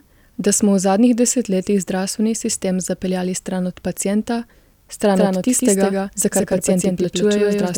da smo v zadnjih desetletjih zdravstveni sistem zapeljali stran od pacienta, stran od tistega, za kar pacienti plačujejo